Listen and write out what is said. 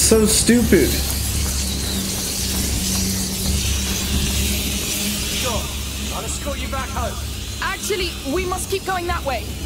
so stupid. Actually, we must keep going that way.